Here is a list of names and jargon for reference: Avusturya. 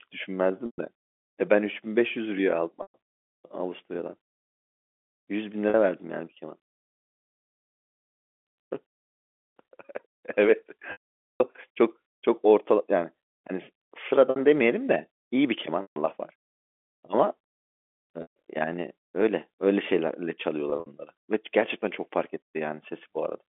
düşünmezdim de. E ben 3500 liraya aldım abi Avusturya'dan. 100 bin lira verdim yani bir keman. Evet. bu çok çok orta yani hani s- sıradan demeyelim de iyi bir keman Allah var. Ama e, yani öyle öyle şeylerle çalıyorlar onları. Ve gerçekten çok fark etti yani sesi bu arada.